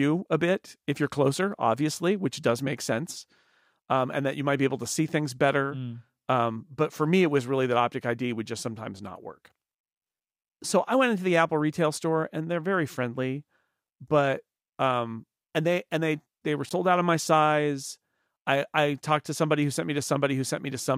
view a bit if you're closer, obviously, which does make sense, um, and that you might be able to see things better. Mm. Um, but for me, it was really that Optic ID would just sometimes not work. So I went into the Apple retail store, and they're very friendly, but um, and they and they they were sold out of my size. I, I talked to somebody who sent me to somebody who sent me to